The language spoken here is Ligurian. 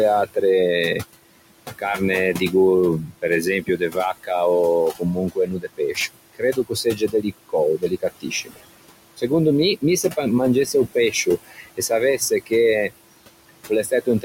atre, a carne diggo presempio de vacca ò comunque no de pescio. Creddo ch'o segge delicou, delicatiscimo. Segondo mi, mi se ma- mangesse o pescio e savesse che ch'o l'é stæto inte